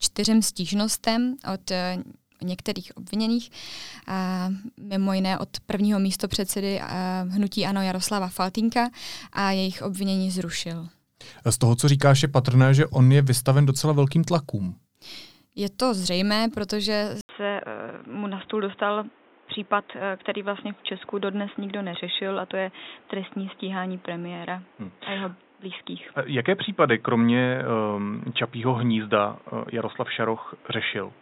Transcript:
čtyřem stížnostem od eh, některých obviněných, a mimo jiné od prvního místo předsedy eh, hnutí Ano Jaroslava Faltinka a jejich obvinění zrušil. Z toho, co říkáš, je patrné, že on je vystaven docela velkým tlakům. Je to zřejmé, protože se mu na stůl dostal případ, eh, který vlastně v Česku dodnes nikdo neřešil, a to je trestní stíhání premiéra hmm. a jeho blízkých. Eh, jaké případy, kromě um, Čapího hnízda, eh, Jaroslav Šaroch řešil?